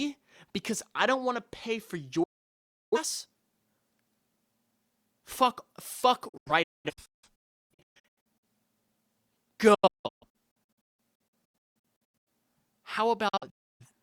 because I don't want to pay for your ass, fuck, fuck right off. Okay? Go. How about that?